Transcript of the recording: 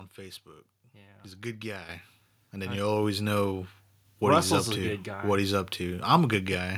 on Facebook. Yeah, he's a good guy, and then I, you always know what Russell's he's up to. What he's up to. I'm a good guy.